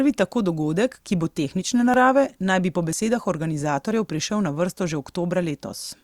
Prvi tako dogodek, ki bo tehnične narave, naj bi po besedah organizatorjev prišel na vrsto že oktobra letos.